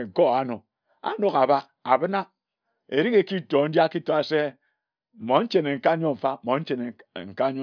nkowa anor anok abak abina erik ekitor nji akitor se mmon nchane nkae nyor mfa mmon nchane nkae nyor